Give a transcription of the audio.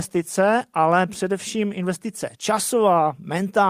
investice, ale především investice časová, mentální